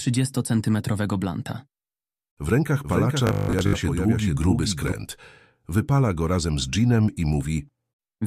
30-centymetrowego blanta. W rękach palacza pojawia się długi, gruby skręt. Wypala go razem z Jeanem i mówi